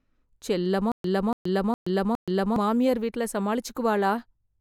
செல்லமா மாமியார் வீட்ல சமாளிச்சுக்குவாளா...